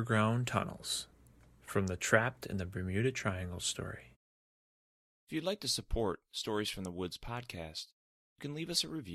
Underground Tunnels From the Trapped in the Bermuda Triangle story. If you'd like to support Stories from the Woods podcast, you can leave us a review,